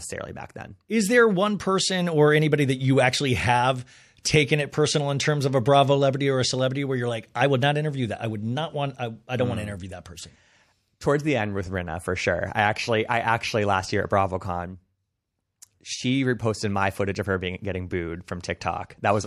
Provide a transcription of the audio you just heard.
necessarily back then. Is there one person or anybody that you actually have taken it personal in terms of a Bravo celebrity or a celebrity where you're like, I would not interview that. I would not want I, I don't mm. want to interview that person. Towards the end with Rinna, for sure. I actually I actually last year at BravoCon she reposted my footage of her being getting booed from TikTok. That was